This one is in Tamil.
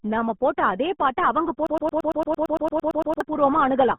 நம்ம போட்ட அதே பாட்ட அவங்க சட்டப்பூர்வமா அணுகலாம்.